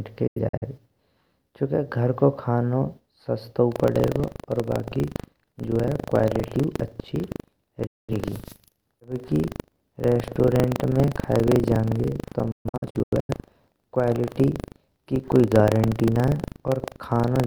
के जाएबे चूंकि घर को खाणो सस्तो पड़ेगो। और जो हैं बाकी क्वालिटीयो अच्छी रेहग। चूंकि रेस्टोरेंट में खाएबे जांगे तो मां जो हैं क्वालिटि की कोई गारंटी नाईयें और खाणो